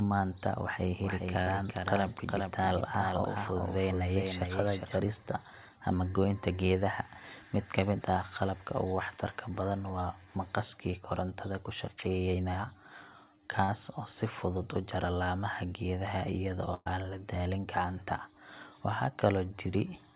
maanta waxay heli karaan qalab dijitaal ah oo fududeynaya shaqada jarista ama goynta geedaha. Mid ka mid ah qalabka ugu waxtarka badan waa maqaskii korontada ku shaqeeya , kaas oo si fudud u jara laamaha geedaha iyada oo aan la daalin gacanta. Waxaa kaloo jira